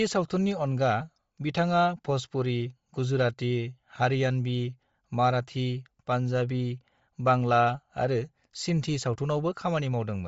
सावथुननि अनगा, बिथाङा भ'जपुरी, गुजराती, हरियाणवी, माराठी, पान्जाबी, बांला आरो सिन्धी सावथुनआवबो खामानि मावदोंमोन।